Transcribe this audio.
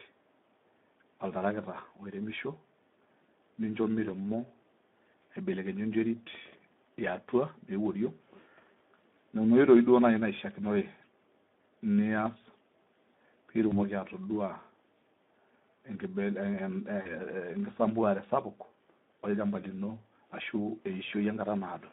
oltarakita oiremisho, nincho meiremo aibelekeyu enterit e atua meeu oriong'. Nena oitoi duo naishaakinore nias pee itumoki atodua enkisambuare sapuk olchamba lino ashu eishoi enkata naado.